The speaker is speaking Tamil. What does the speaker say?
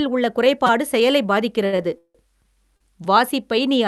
உள்ள குறைபாடு செயலை பாதிக்கிறது. வாசிப்பை நீ